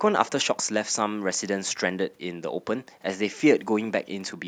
frequent aftershocks left some residents stranded in the open as they feared going back into